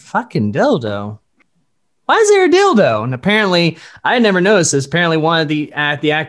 fucking dildo why is there a dildo? And apparently, I never noticed this. Apparently, one of the uh, the